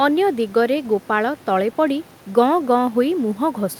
ଅନ୍ୟ ଦିଗରେ ଗୋପାଳ ତଳେ ପଡ଼ି ଗଁ ଗଁ ହୋଇ ମୁହଁ ଘଷୁଛି